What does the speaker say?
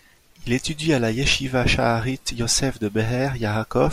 Il étudie à la yechiva Sha'arit Yosef de Be'er Ya'akov